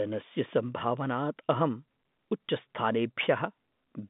पतनस्य सम्भावनात् अहम् उच्चस्थानेभ्यः